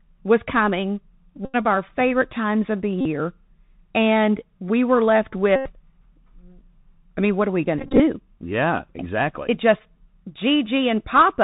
was coming, one of our favorite times of the year. And we were left with, I mean, what are we going to do? Yeah, exactly. It just, Gigi and Papa